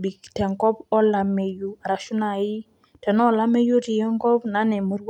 tenkop olameyu arashu nai tenaa olameyu otii enkop naa enaa emurua